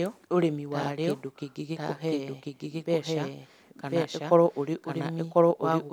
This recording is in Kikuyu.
ũrĩmi warĩo, ta kĩndũ kĩngĩgĩkũhe mbeca kana ũkorwo ũrĩ